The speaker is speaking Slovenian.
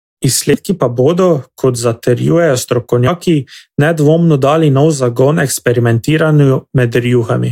Izsledki pa bodo, kot zatrjujejo strokovnjaki, nedvomno dali nov zagon eksperimentiranju med rjuhami.